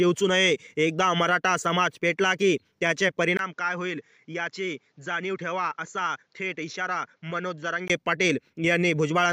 देऊचू नये एकदा मराठा समाज पेटला की त्याचे परिणाम काय होईल याची जाणीव ठेवा असा थेट इशारा मनोज जरांगे पाटील यांनी भुजबळांना